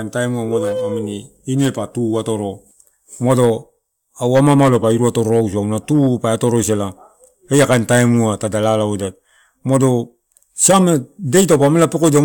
kainiu ine pa tu atoro, au amaamalo pa iru atorodia, auna tu pe atoroisala ena taimua tada lalaoedato umado sam na dei taupe amela pekoia